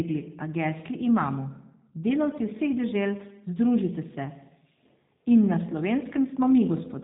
a gesli imamo: "Delavci vseh dežel, združite se" in "Na Slovenskem smo mi gospodar"!